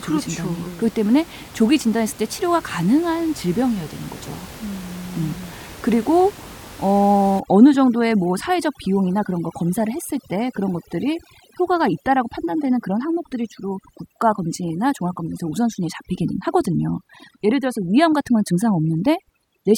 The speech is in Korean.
조기 그렇죠. 진단이. 네. 그렇기 때문에 조기 진단했을 때 치료가 가능한 질병이어야 되는 거죠. 음. 음. 그리고 어, 어느 정도의 뭐 사회적 비용이나 그런 거 검사를 했을 때 그런 것들이 효과가 있다라고 판단되는 그런 항목들이 주로 국가 검진이나 종합 검진에서 우선순위에 잡히기는 하거든요. 예를 들어서 위암 같은 건 증상 없는데